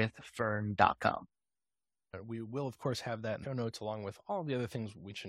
buildwithfern.com. We will, of course, have that in show notes along with all the other things we've mentioned